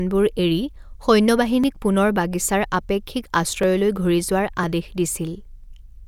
কামানবোৰ এৰি সৈন্যবাহিনীক পুনৰ বাগিছাৰ আপেক্ষিক আশ্ৰয়লৈ ঘূৰি যোৱাৰ আদেশ দিছিল।